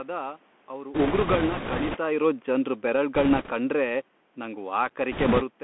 ಸದಾ ಅವ್ರ್ ಉಗ್ರುಗಳ್ನ ಕಡೀತಾ ಇರೋ ಜನ್ರ್ ಬೆರಳ್ಗಳ್ನ ಕಂಡ್ರೇ ನಂಗ್ ವಾಕರಿಕೆ ಬರುತ್ತೆ.